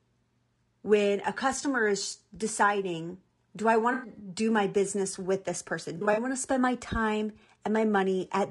when a customer is deciding, do I want to do my business with this person? Do I want to spend my time and my money at